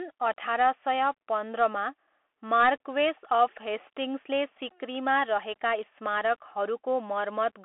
अठार सय पन्ध्रमा, मार्क्वेस अफ हेस्टिङ्गसले सिकरीमा रहेका स्मारकहरूको मर्मत